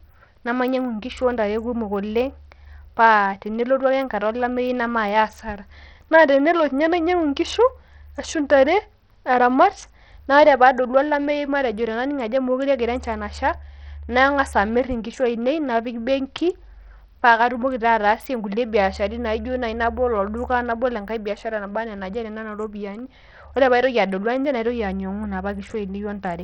namainyang'u inkishu ontare kumok oleng',pa tenelotu ake enkata olameyu namaaya asara. Na tenelo nye nainyang'u nkishu ashu ntare aramat, na ore padolu olameyu ah tenaning' ajo mekure egira enchan asha, nang'asa amir inkishu ainei napik benki, pakatumoki taa ataasie nkulie biasharani naijo nai nabol olduka, nabol enkae biashara nai naba enaa nena ropiyaiani. Ore paitoki adolu enchan, naitoki ainyang'u napa kishu ainei o ntare.